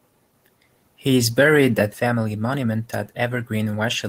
He is buried at family monument at Evergreen Washelli